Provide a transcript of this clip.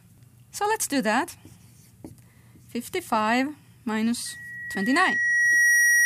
So let's do that. 55 minus 29.